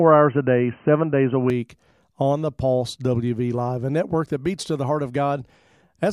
hours a day, seven days a week on the Pulse WV Live, a network that beats to the heart of God. As